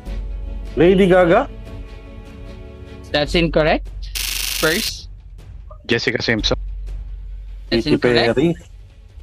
Lady Gaga? That's incorrect. First. Jessica Simpson? That's Katy incorrect. Perry?